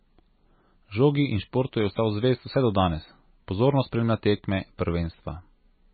Žogi in športu je ostal zvest vse do danes, pozorno spremlja tekme, prvenstva.